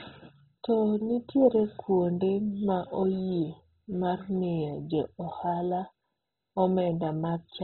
to nitiere kuonde ma oyie mar miyo jo ohala omenda mar